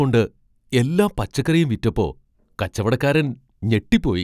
കൊണ്ട് എല്ലാ പച്ചക്കറിയും വിറ്റപ്പോ, കച്ചവടക്കാരൻ ഞെട്ടിപ്പോയി.